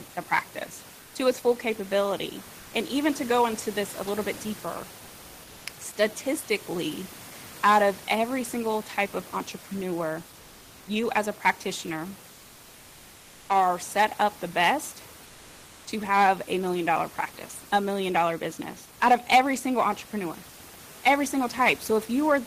the practice to its full capability. And even to go into this a little bit deeper, statistically, out of every single type of entrepreneur, you as a practitioner are set up the best to have a million dollar practice, a million dollar business out of every single entrepreneur, every single type. So if you are